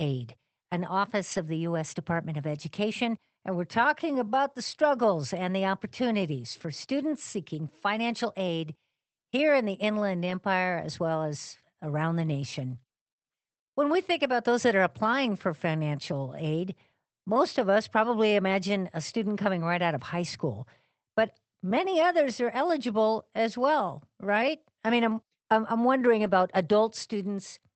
Aid, an office of the U.S. Department of Education. And we're talking about the struggles and the opportunities for students seeking financial aid here in the Inland Empire as well as around the nation. When we think about those that are applying for financial aid, most of us probably imagine a student coming right out of high school, but many others are eligible as well, right? I mean, I'm I'm, wondering about adult students,